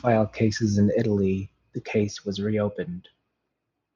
cases in Italy, the case was reopened.